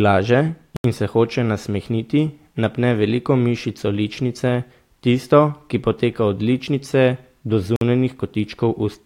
laže in se hoče nasmehniti, napne veliko mišico ličnice, tisto, ki poteka od ličnice do zunanjih kotičkov